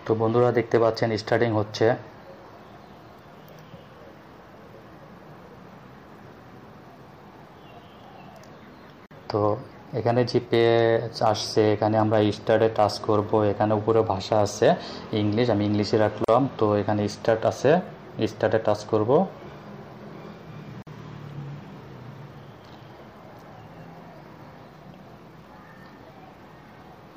তো বন্ধুরা দেখতে পাচ্ছেন স্টার্টিং হচ্ছে তো এখানে জিপে আসছে এখানে আমরা স্টার্টে টাচ করব এখানে উপরে ভাষা আছে ইংলিশ আমি ইংলিশে রাখলাম তো এখানে স্টার্ট আছে স্টার্টে টাচ করব